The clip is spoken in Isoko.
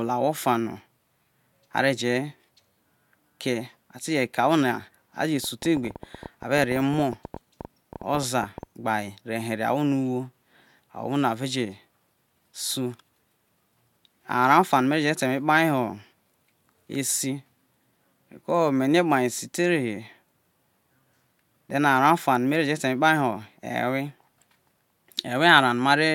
gwo̱lo̱ ahwo fa no a re je ke a ta su te gbo ave no emo̱ oza gbe aye ro herie, ahwo na uwo, ahwo na vie je su. Arao ofa no me re je ta eme kpahe ho esi ko me rie kpahe esi teru he then arao ofa no mejeta eme kpahe no e̱we, ewe na na mare